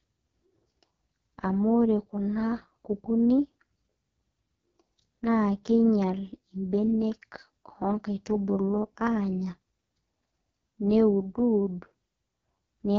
amu ore Kuna kukuni na kinyial mbanek oo nkaitubulu anyaa neudud